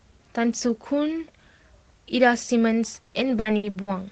Tan Soo Khoon Ida Simmons and Bani Buang